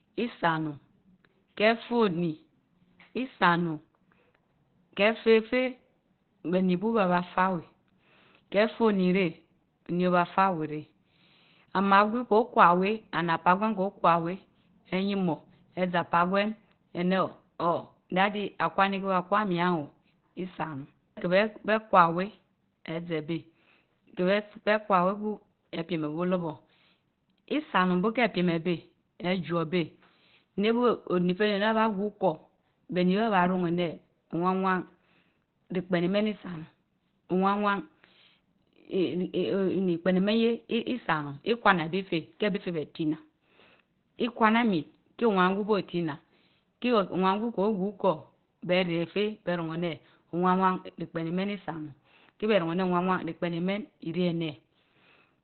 Isa onun ke fue Oni, Isa onun, kefer féy béni bu bé ba féa awéh keh fue oni reh, be ni bu bey ba fa awey réh amaagwi ko kwa wéh and apaa gwénko Kwa wén, eyieno ezen apaa gwen aneh oor Daddy, akwani kén wa rewa abécén yen, isa onun. key ben hawa wén, ezie beh, keh beh na weh. bu, epiem eben alo rbor. ismonu bun the piem ébén, éjo ében nen bun oni bey feh neh abad gwo ukor, bé ni béh e ba xiun aneh, Doan wa ripenimenypisa onun, Owan wa jipen imen je isa onun, Ihwana ebifen kén bey ben tinnan. Ikwanami ogar uthor ben réy Fen, bén mun ener Owan wa ripen imen isaonun, ke ben hin aneh owan wa ripen imen ireh aneh